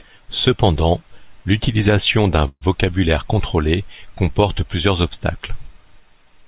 Cependant, l'utilisation d'un vocabulaire contrôlé comporte plusieurs obstacles.